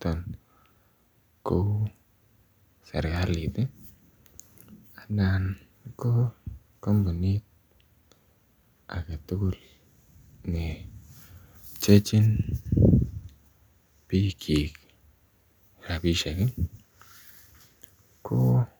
kou serkalit anan ko kampunit age tugul pchechin bikyik rabisiek ko